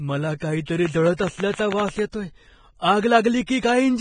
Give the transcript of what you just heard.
मला काहीतरी जळत असल्याचा वास येतोय. आग लागली की काय